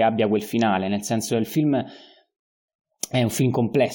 abbia quel finale, nel senso che il film è un film complesso,